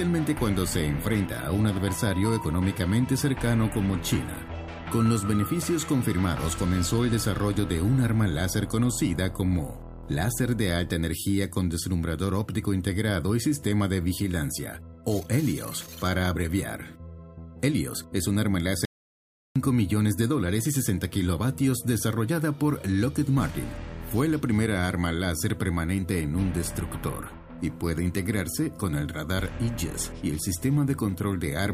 especialmente cuando se enfrenta a un adversario económicamente cercano como China. Con los beneficios confirmados comenzó el desarrollo de un arma láser conocida como láser de alta energía con deslumbrador óptico integrado y sistema de vigilancia, o Helios para abreviar. Helios es un arma láser 105 millones de dólares y 60 kilovatios desarrollada por Lockheed Martin. Fue la primera arma láser permanente en un destructor y puede integrarse con el radar Aegis y el sistema de control de